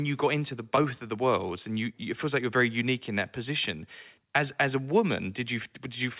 you got into the both of the worlds and you it feels like you're very unique in that position as as a woman, did you did you